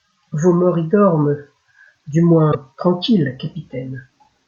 Vos morts y dorment, du moins, tranquilles, capitaine,